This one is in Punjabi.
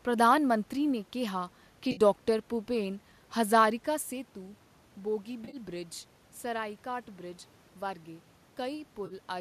ਪ੍ਰਧਾਨ ਮੰਤਰੀ ਨੇ ਕਿਹਾ ਕਿ ਡਾ. ਭੁਪੇਨ ਹਜ਼ਾਰਿਕਾ ਸੇਤੂ, ਬੋਗੀਬੀਲ ਬ੍ਰਿਜ, ਸਰਾਇਘਾਟ ਬ੍ਰਿਜ ਵਰਗੇ ਕਈ ਪੁਲ਼